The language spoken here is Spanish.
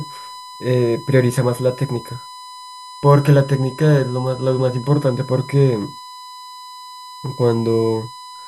eh, prioriza más la técnica. Porque la técnica es lo más, lo más importante, porque cuando,